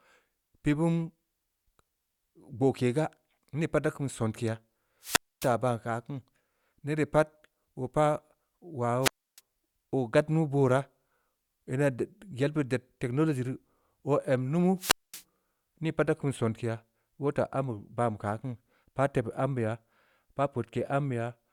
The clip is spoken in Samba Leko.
pii beun gboke gaa, nii pat da kum sonkya, taa baan keu aah kiin, nere pat, oo paa waa oo gad nuu booraa. ina yel beud ii ded technology rii. oo em numu, nii pat da kum sonkeya. woo taa ambe baan beh keu aah kiini. npah tebeu ambeya, npah peudke ambeya.